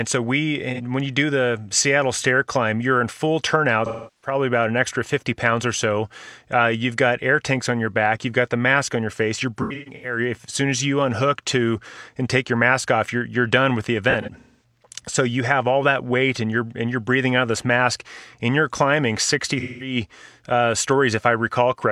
so we and when you do the Seattle stair climb, you're in full turnouts, probably about an extra 50 pounds or so. Uh, you've got air tanks on your back, you've got the mask on your face, you're breathing air. If, as soon as you unhook to and take your mask off, you're you're done with the event. So you have all that weight, and you're and you're breathing out of this mask, and you're climbing 63 uh, stories, if I recall